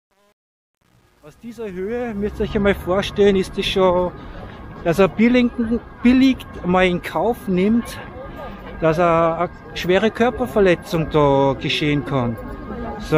hat. Aus dieser Höhe, müsst ihr euch einmal vorstellen, ist das schon, dass er billig, billig mal in Kauf nimmt, dass er eine schwere Körperverletzung da geschehen kann. So